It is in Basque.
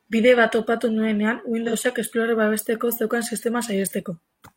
Bide bat topatu nuenean Windowsek Explorer babesteko zeukan sistema saihesteko.